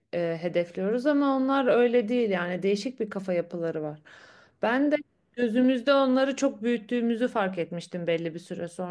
e, hedefliyoruz ama onlar öyle değil yani değişik bir kafa yapıları var. Ben de gözümüzde onları çok büyüttüğümüzü fark etmiştim belli bir süre